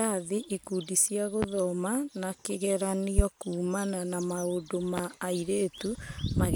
Irathi, ikundi cia gũthoma na kĩgeranio kuumana na maũndũ ma airĩtu